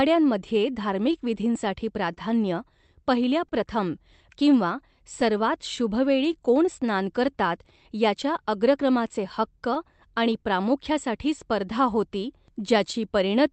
आखाड्यांमध्ये धार्मिक विधींसाठी प्राधान्य, पहिल्याप्रथम किंवा सर्वात शुभ वेळी कोण स्नान करतात याच्या अग्रक्रमाचे हक्क आणि प्रामुख्यासाठी स्पर्धा होती, ज्याची परिणती